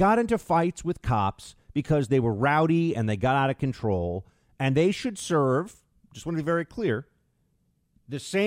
got into fights with cops because they were rowdy and they got out of control, and they should serve, just want to be very clear, the same